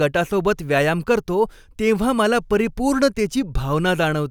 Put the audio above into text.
गटासोबत व्यायाम करतो तेव्हा मला परिपूर्णतेची भावना जाणवते.